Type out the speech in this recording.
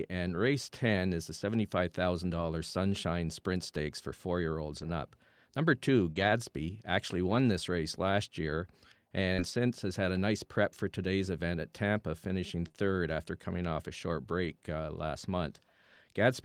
and race 10 is the $75,000 Sunshine Sprint Stakes for four year olds and up. Number two, Gadsby, actually won this race last year and since has had a nice prep for today's event at Tampa, finishing third after coming off a short break uh, last month. Gadsby